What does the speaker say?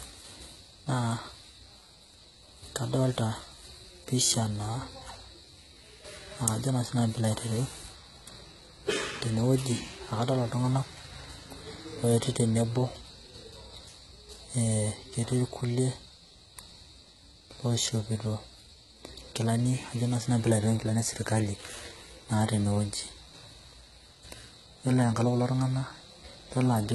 naa adolita pisha naa ajo siinanu peyie ilo aitareu tene wueji. Ekadolita iltunganak ooyetuo tenebo eeeh ketii irkulie oishopito ikilani esirkali naa tene wueji. Ore tenkalo kulo tunganak